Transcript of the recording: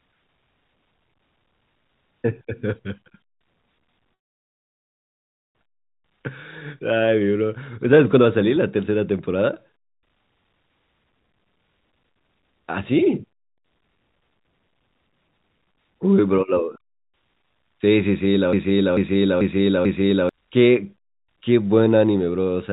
Ay, mi bro. ¿Sabes cuándo va a salir la tercera temporada? ¿Ah, sí? Uy, bro, la- sí, sí, sí, la voy Qué, qué buen anime, bro. O sea,